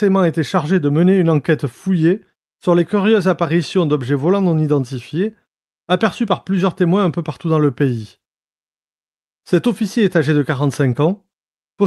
été chargé de mener une enquête fouillée sur les curieuses apparitions d'objets volants non identifiés, aperçus par plusieurs témoins un peu partout dans le pays. Cet officier est âgé de 45 ans,